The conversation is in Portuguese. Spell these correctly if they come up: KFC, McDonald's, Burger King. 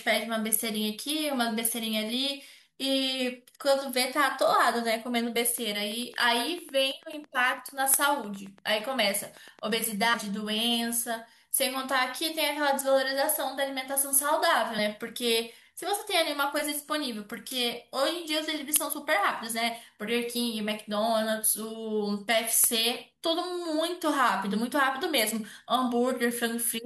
pede uma besteirinha aqui, uma besteirinha ali, e quando vê, tá atolado, né? Comendo besteira. E aí vem o impacto na saúde. Aí começa obesidade, doença. Sem contar que tem aquela desvalorização da alimentação saudável, né? Porque se você tem ali uma coisa disponível, porque hoje em dia os deliveries são super rápidos, né? Burger King, McDonald's, o KFC, tudo muito rápido, muito rápido mesmo hambúrguer, frango frito